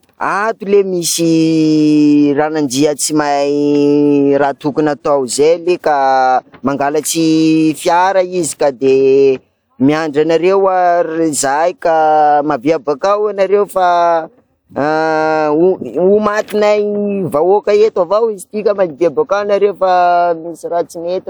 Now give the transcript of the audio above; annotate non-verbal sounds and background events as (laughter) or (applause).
ato ley misy ranandria tsy mahay (hesitation) raha tokony atao zay ley ka mangalatry fiara izy ka de (hesitation) miandry anareo ar- zahay ka miavia bakao ianareo fa (hesitation) ho- ho matinay vahoaka eto avao izy ty ngambany de bakao nareo fa misy raha tsy mety